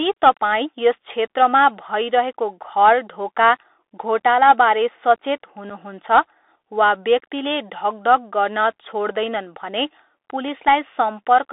तपाईँ यस क्षेत्रमा भइरहेको घर ढोका घोटालाबारे सचेत हुनुहुन्छ वा व्यक्तिले ढकढक गर्न छोड्दैनन् भने पुलिसलाई सम्पर्क